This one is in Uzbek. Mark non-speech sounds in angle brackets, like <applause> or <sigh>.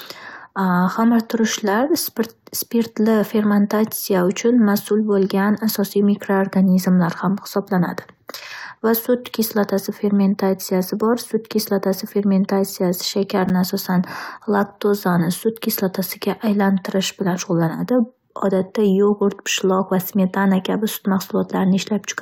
<hesitation> Xamirturishlar spir-spirtli fermantatsiya uchun mas'ul bo'lgan asosiy mikroorganizmlar ham hisoblanadi. Va sut kislotasi fermentatsiyasi bor. Sut kislotasi fermentatsiyasi shakarni, asosan, laktozani sut kislotasiga aylantirish bilan shug'ullanadi, odatda, yogurt, pishloq, smetana kabi sut mahsulotlarini ishlab